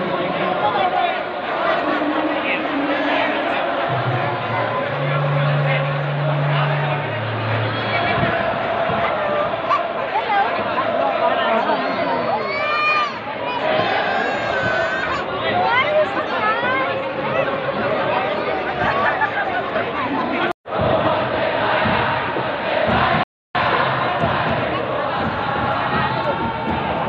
ba?